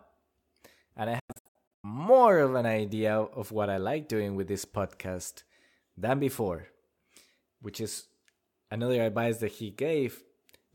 And I have more of an idea of what I like doing with this podcast than before, which is another advice that he gave